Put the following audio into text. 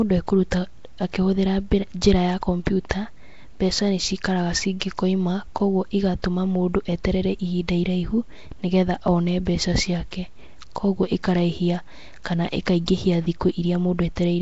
mũndũ ekũruta akĩhũthĩra njĩra ya kompiuta, mbeca nĩ cikaraga cingĩkoima, kũguo igatũma mũndũ eterere ihinda iraihu, nĩgetha one mbeca ciake. Koguo ikaraihia kana ĩkaingĩhia thikũ irĩa mũndũ etereire